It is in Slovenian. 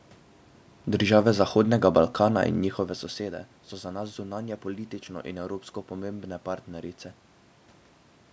Države Zahodnega Balkana in njihove sosede so za nas zunanjepolitično in evropsko pomembne partnerice.